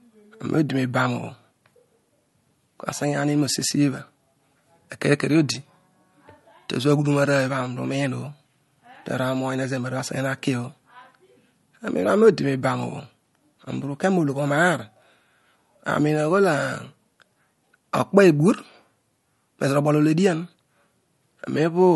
oholodi nibaro obho aseghiahimi asi siibha akere kere odi to sio aghudere ahooy ebho anni aruroin obho taruareoghoyan ezo ekaneroory obho aseghe hakio bho aroeh aayo odiroibaro obho anike bologhoro naar arer arein aghool ekpo ebuur mezolo obol ole edian anen opobho